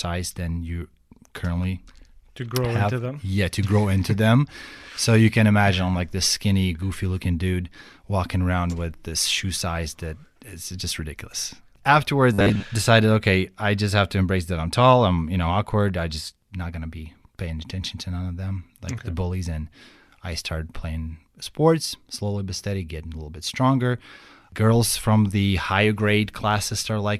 size than you currently to grow have, into them. Yeah, to grow into them. So you can imagine I'm like this skinny, goofy looking dude walking around with this shoe size that is just ridiculous. Afterwards, I decided, okay, I just have to embrace that I'm tall. I'm, you know, awkward. I just not gonna be paying attention to none of them, like okay. the bullies. And I started playing sports slowly but steady, getting a little bit stronger girls from the higher grade classes started liking